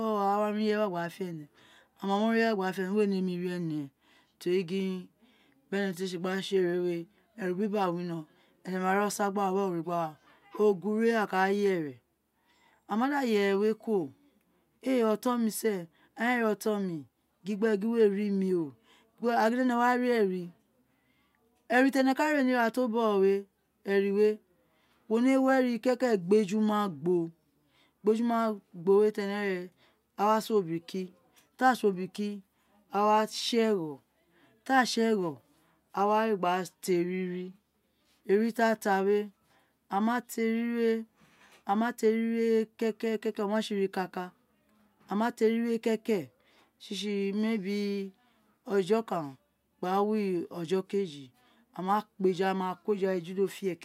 wo gha awa ran ireye wa gba fe ene ama mo ran ireye wa fe ene we nemi ri ene o tori gin bi ene ka tsi ere ni ira eren erubiba wino ene ma ri osa gba wa ene sa ogure a ka yere a ma da yere kuro ee oton mi se aghaan ee ri oton mi gin gbe gin wo ri mi o were a gin di ene wa ri eri eri ti ene ka re ni ira ti o bogho we eri we wo nemi wi eri keke bojo din gbi ejuma gbo gbi eju ma gbo ti ene we eri awa so obiriki ti a so obiriki a wa tsi ero to a tsi ero a wa re gba tia eriri eriri ti a ta we a ma ta eriri we ama ta eriri we ke ke ke ke o wa tsi ira kaka a ma ti eriri keke tsi tsi ojo okan gba wi ojo okej ama kpa ejo we a ma ko eja eja do fi ee